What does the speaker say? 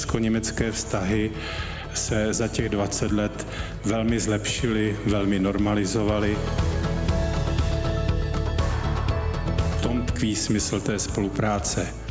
česko-německé vztahy se za těch 20 let velmi zlepšily, velmi normalizovaly. V tom tkví smysl té spolupráce